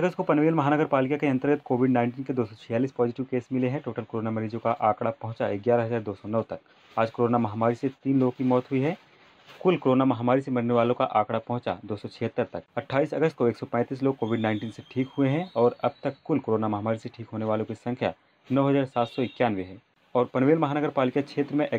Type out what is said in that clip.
अगस्त को पनवेल महानगर पालिका के अंतर्गत कोविड 19 के दो पॉजिटिव केस मिले हैं टोटल कोरोना मरीजों का आंकड़ा पहुंचा 11,209 तक आज कोरोना महामारी से तीन लोगों की मौत हुई है कुल कोरोना महामारी से मरने वालों का आंकड़ा पहुंचा दो तक 28 अगस्त को 135 लोग कोविड 19 से ठीक हुए हैं और अब तक कुल कोरोना महामारी से ठीक होने वालों की संख्या नौ है और पनवेल महानगर पालिका क्षेत्र में